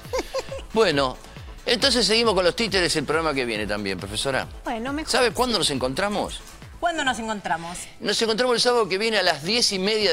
bueno, entonces seguimos con los títeres el programa que viene también, profesora. Bueno, mejor. ¿Sabe cuándo nos encontramos? ¿Cuándo nos encontramos? Nos encontramos el sábado que viene a las 10 y media